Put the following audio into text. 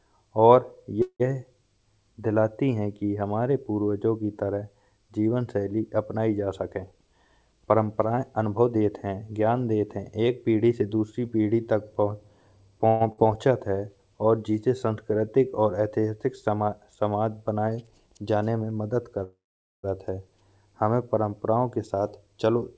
और यह दिलाती हैं कि हमारे पूर्वजों की तरह जीवन शैली अपनाई जा सके। परंपराएं अनुभव देती हैं ज्ञान देती हैं। एक पीढ़ी से दूसरी पीढ़ी तक पहुँचत हैं और जिसे सांस्कृतिक और ऐतिहासिक समाज बनाए जाने में मदद करत हैं। हमें परंपराओं के साथ चलो